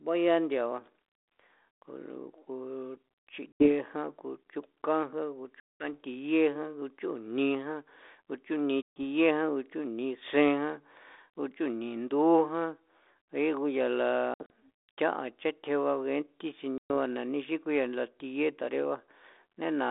bayan nthia ku lu kuchitie jan, kuchukan jan, kuchukan thiye jan, ngu chuni jan, nguchuni thiye jan, nguchuni ni see jan, nguchuni ndu jan, ngee ngu yala cha chathje ba ngee thi sine ba nanixin ku yaa la thiye tare ba nena